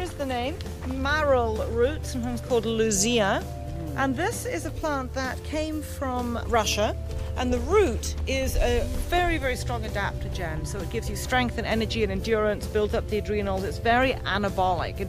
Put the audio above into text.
is the name, maral root, sometimes called leuzea. And this is a plant that came from Russia. And the root is a very, very strong adaptogen. So it gives you strength and energy and endurance, builds up the adrenals. It's very anabolic. In